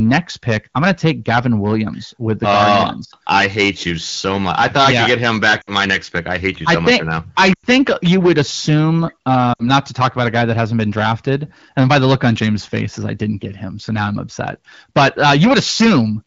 next pick. I'm going to take Gavin Williams with the oh, Guardians. I hate you so much. I thought yeah. I could get him back my next pick. I hate you so I much think, now. I think you would assume um, not to talk about a guy that hasn't been drafted, and by the look on James' face, is I didn't get him, so now I'm upset. But uh, you would assume